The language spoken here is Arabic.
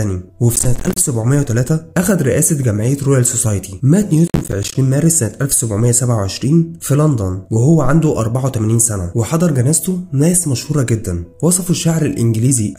وفي سنة 1703 أخذ رئاسة جمعية رويال سوسايتي مات نيوتن في 20 مارس سنة 1727 في لندن وهو عنده 84 سنة وحضر جنازته ناس مشهورة جدا وصفوا الشاعر الإنجليزي